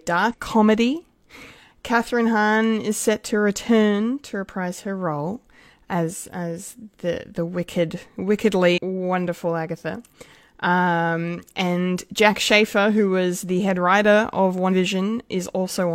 dark comedy. Kathryn Hahn is set to return to reprise her role as as the the wicked, wickedly wonderful Agatha. Um, and Jac Schaeffer, who was the head writer of WandaVision, is also